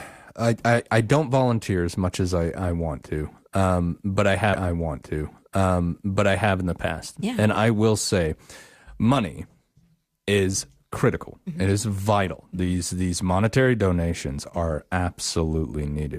I, I, I don't volunteer as much as I, I want to, um, but I have in the past. Yeah. And I will say, money is critical. Mm-hmm. It is vital. These these monetary donations are absolutely needed